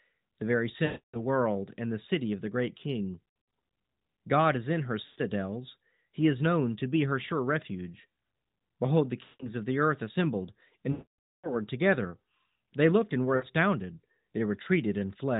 the very center the world and the city of the great king. God is in her citadels, he is known to be her sure refuge. Behold, the kings of the earth assembled and forward together. They looked and were astounded. They retreated and fled